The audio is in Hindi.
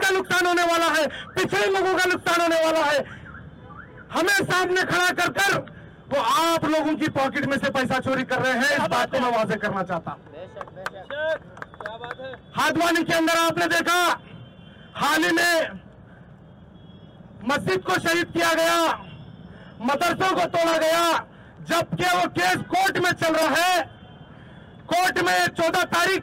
का नुकसान होने वाला है पिछड़े लोगों का नुकसान होने वाला है हमें सामने खड़ा कर कर तो आप लोगों की पॉकेट में से पैसा चोरी कर रहे हैं इस बात को मैं वाजे करना चाहता हूँ हादवानी के अंदर आपने देखा हाल ही में मस्जिद को शहीद किया गया मदरसों को तोड़ा गया जबकि वो केस कोर्ट में चल है कोर्ट में चौदह तारीख